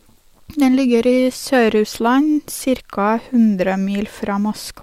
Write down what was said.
Den ligger i Sør-Russland, cirka hundre mil fra Moskva.